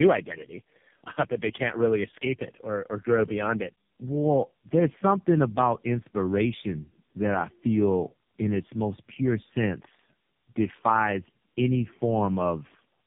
new identity, uh, but they can't really escape it or, or grow beyond it. Well, there's something about inspiration that I feel, in its most pure sense, defies any form of